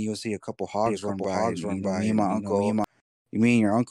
you'll see a couple hogs run by, and you know me and my uncle, me and your uncles,